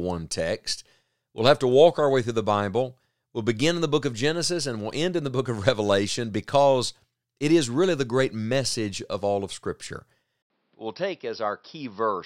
one text. We'll have to walk our way through the Bible. We'll begin in the book of Genesis and we'll end in the book of Revelation because it is really the great message of all of Scripture. We'll take as our key verse